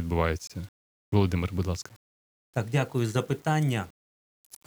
відбувається, Володимир? Будь ласка. Так, дякую за питання.